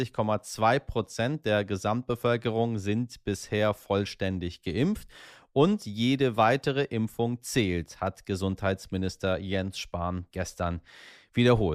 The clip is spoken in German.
62,2 Prozent der Gesamtbevölkerung sind bisher vollständig geimpft und jede weitere Impfung zählt, hat Gesundheitsminister Jens Spahn gestern wiederholt.